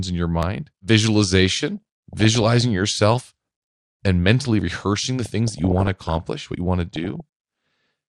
in your mind. Visualization, visualizing yourself and mentally rehearsing the things that you want to accomplish, what you want to do.